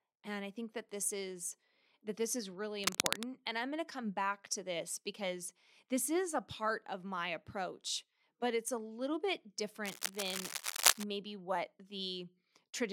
And I think that this is that this is really important and I'm going to come back to this because this is a part of my approach, but it's a little bit different than maybe what the